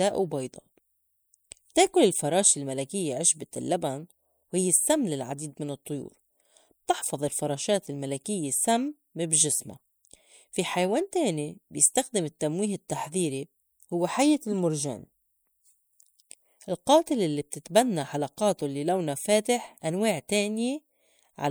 وبيضا، بتاكل الفراشة الملكيّة عشبة اللّبن وهيّ السّم للعديد من الطيور بتحفظ الفراشات الملكيّة السّم بجسمها. في حيوان تاني بيستخدم التّمويه التّحذيري هوّ حيّة المُرجان القاتل الّي بتتبنّى حلقاته الّي لونا فاتح أنواع تانية على